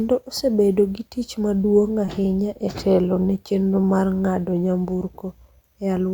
kendo osebedo gi tich maduong� ahinya e telo ne chenro mar ng�ado nyamburko e